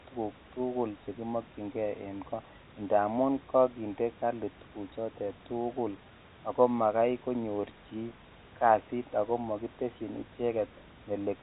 tukuk tukul chekimokyinge en koot amun kokinde tukuchotet kali tukul ak ko makai konyor chii kasit akomokitesyin icheket